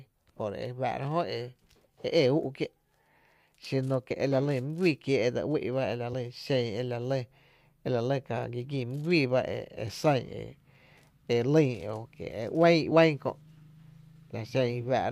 re fáá’ra jö por e é úú’ kié’, xinu kie’ e la xin my gUíi kiee’ e dse uí’ e la lyn xen e la lɇ ka ki gín my guíí ba e san e lýn o kiee’ e uán i uán kö’ la xen i fáá’ra